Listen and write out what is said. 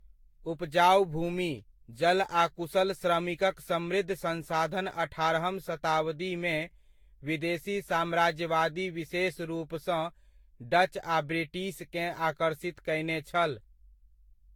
उपजाउ भूमि, जल आ कुशल श्रमिकक समृद्ध संसाधन अठारहम शताब्दीमे विदेशी साम्राज्यवादी विशेष रूपसँ डच आ ब्रिटिशकेँ आकर्षित कयने छल।